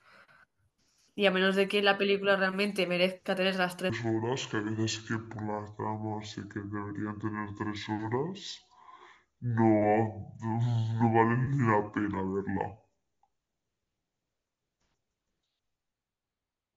Y a menos de que la película realmente merezca tener las tres horas, que a veces que por las tramas sé que deberían tener tres horas, no, no vale ni la pena verla.